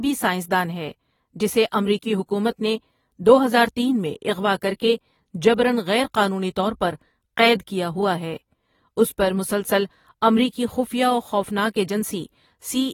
science دان ہے جسے امریکی حکومت نے دو ہزار تین میں اغوا کر کے جبراًغیر قانونی طور پر قید کیا ہوا ہے اس پر مسلسل امریکی خفیہ و خوفناک ایجنسی سی